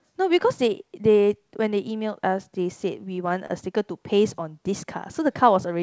no because they they when they email us they say we want a sticker to paste on this car so the car was already